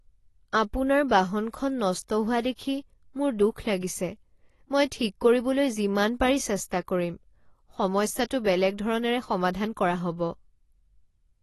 আপোনাৰ বাহনখন নষ্ট হোৱা দেখি মোৰ দুখ লাগিছে, মই ঠিক কৰিবলৈ যিমানপাৰি চেষ্টা কৰিম। সমস্যাটো বেলেগ ধৰণেৰে সমাধান কৰা হ'ব৷